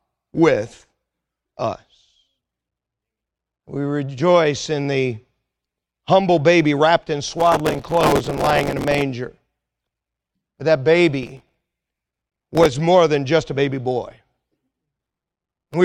with us. We rejoice in the humble baby wrapped in swaddling clothes and lying in a manger. But that baby was more than just a baby boy. We